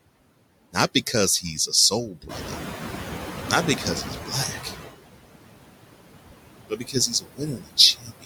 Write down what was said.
Not because he's a soul brother, not because he's black, but because he's a winner and a champion.